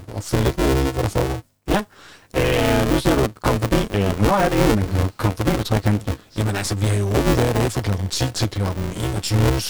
og følge lidt med i, hvad der foregår. Ja, øh, nu siger du, kom forbi. Øh, hvornår er det egentlig, man kan komme forbi på trekanten? Jamen altså, vi har jo åben hver dag fra klokken 10 til klokken 21, så